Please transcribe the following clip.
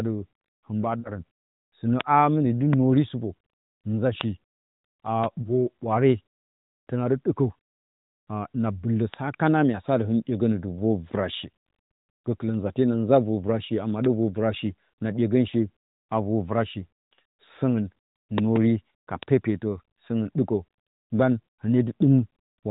hna ɓa ɗarən sɨnə mɨni dɨ nəri supə mashi a vo ɓan təna dɨ dɨkə a na bɨldə sa kama mya satɨ hɨn dyegənə di vrashi gəkɨlə nzate nanza vor vash a maɗə vor vrashi na dye gən a vor vrashi səungu nori ka pepetə səungu ɗikə gban hine dɨ dəm